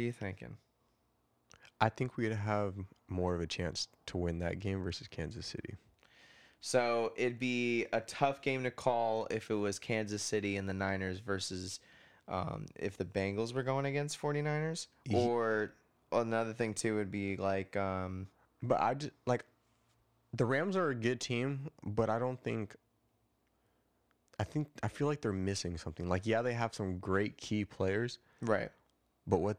you thinking? I think we'd have more of a chance to win that game versus Kansas City. So it'd be a tough game to call if it was Kansas City and the Niners versus um, if the Bengals were going against 49ers. Or another thing, too, would be like. Um, but I just, like the Rams are a good team, but I don't think. I think I feel like they're missing something. Like, yeah, they have some great key players. Right. But what